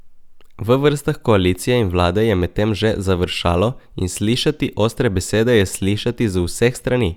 V vrstah koalicije in vlade je medtem že završalo in slišati ostre besede je slišati z vseh strani.